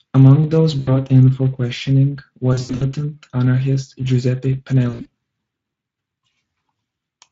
Among those in for questioning was militant anarchist Giuseppe Pinelli.